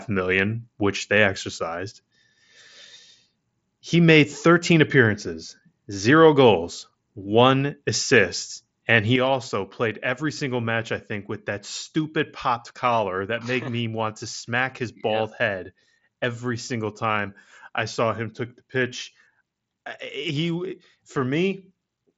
million, which they exercised. He made 13 appearances, zero goals, one assist and he also played every single match I think with that stupid popped collar that made me want to smack his bald yeah. head every single time I saw him took the pitch. He for me